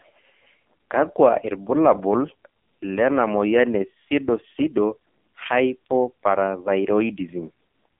kakua irbulabol lena moyian e Pseudopseudohypoparathyroidism?